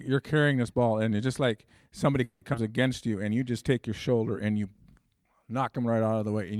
you're carrying this ball, and it's just like somebody comes against you, and you just take your shoulder and you knock them right out of the way, and